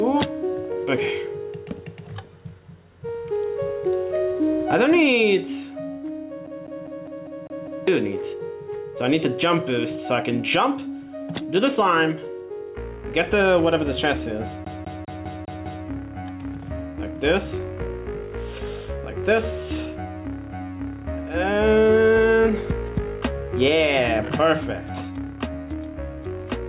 Ooh. Okay. I don't need... do need. So I need to jump boost so I can jump, do the slime, get the whatever the chest is. Like this. Like this. And... Yeah, perfect.